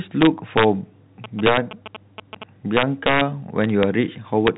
look for Bianca when you are reach Howard